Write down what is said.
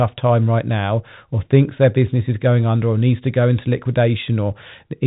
tough time right now, or thinks their business is going under, or needs to go into liquidation, or